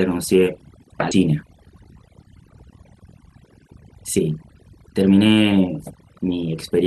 renuncié a cocina. Sí, terminé mi experiencia